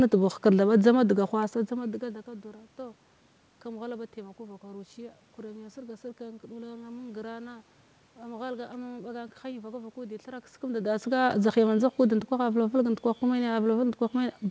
adzama dega hwa adzama dega thaka dura toh kəm ghala ba taimaku vakaru aiya kuram yi am srga sirg kan kədula na mungra na am ghalga am ɓagan kəhai vaka vakuci thra keskəmda da sega szanhga mant dzahig kud ndekwaha velama velg ndkwah kəmena a velva ndkwah men